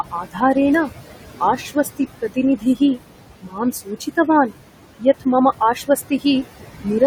आधारेण आश्वस्तिप्रतिनिधिः मां सूचितवान् यत् मम आश्वस्तिः